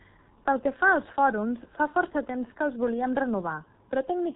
Pel que fa als fòrums, fa força temps que els volíem renovar, però